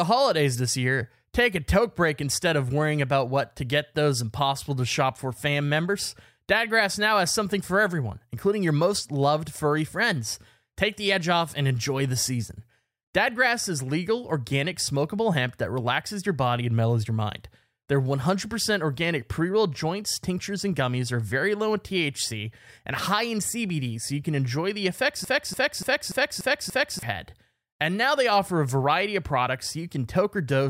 holidays this year. Take a toke break instead of worrying about what to get those impossible to shop for fam members. Dadgrass now has something for everyone, including your most loved furry friends. Take the edge off and enjoy the season. Dadgrass is legal, organic, smokable hemp that relaxes your body and mellows your mind. Their 100% organic pre rolled joints, tinctures, and gummies are very low in THC and high in CBD, so you can enjoy the effects head. And now they offer a variety of products you can toke or dose